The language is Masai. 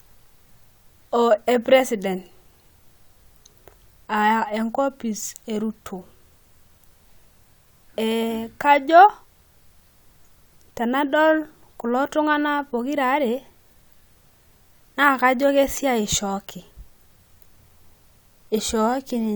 epresident aa enkopis eruto e kajo tenadol kulo tunganak pokira nakajo esiaia eshooki ishooki